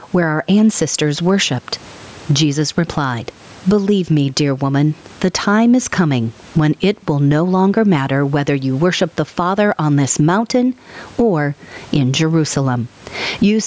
where our ancestors worshipped? Jesus replied, Believe me, dear woman, the time is coming when it will no longer matter whether you worship the Father on this mountain or in Jerusalem. You